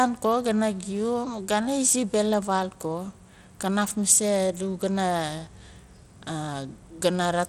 ko gana giu gana izi beh la vaal ko kanaf mase adu gana gana